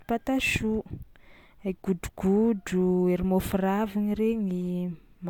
pâte à choux, ry godrogodro, ery môfo raviny regny,